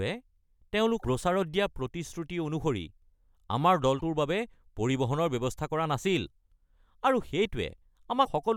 তেওঁলোকৰ ব্ৰ'চাৰত দিয়া প্ৰতিশ্ৰুতি অনুসৰি আমাৰ দলটোৰ বাবে পৰিবহনৰ ব্যৱস্থা কৰা নাছিল আৰু সেইটোৱে আমাক সকলোকে